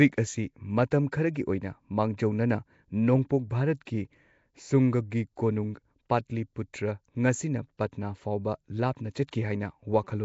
ꯑꯁꯤ ꯃꯇꯝ ꯈꯔꯒꯤ ꯑꯣꯏꯅ ꯃꯥꯡꯖꯧꯅꯅ ꯅꯣꯡꯄꯣꯛ ꯚꯥꯔꯠꯀꯤ ꯁꯨꯡꯒꯒꯤ ꯀꯣꯅꯨꯡ ꯄꯇꯂꯤꯄꯨꯇ꯭ꯔ ꯉꯁꯤꯅ ꯄꯠꯅ ꯐꯥꯎꯕ ꯂꯥꯞꯅ ꯆꯠꯈꯤ ꯍꯥꯏꯅ ꯋꯥꯈꯜꯂꯣꯟ